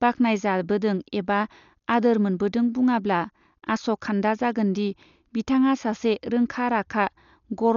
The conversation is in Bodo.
बाख्नायजाबोदों एबा आदोर मोनबोदों बुङाब्ला आस खान्दा जागोनदि बिथाङा सासे रोंखा राखा गर